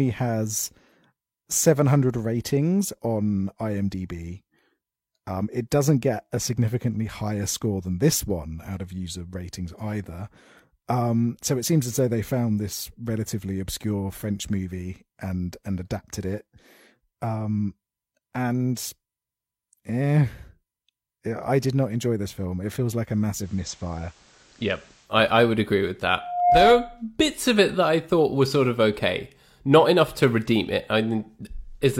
has 700 ratings on IMDb. Um, it doesn't get a significantly higher score than this one out of user ratings either. Um, so it seems as though they found this relatively obscure French movie and and adapted it. Um, and eh, I did not enjoy this film. It feels like a massive misfire. Yep, I, I would agree with that. There are bits of it that I thought were sort of okay not enough to redeem it. I mean, is